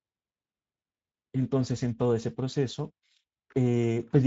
Entonces, en todo ese proceso, eh, pues